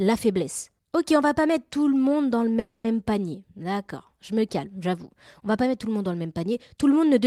la faiblesse. Ok, on va pas mettre tout le monde dans le même panier. D'accord je me calme, j'avoue. On va pas mettre tout le monde dans le même panier. Tout le monde ne